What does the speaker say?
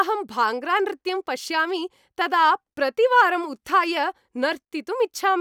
अहं भाङ्ग्रानृत्यं पश्यामि तदा प्रतिवारम् उत्थाय नर्तितुम् इच्छामि।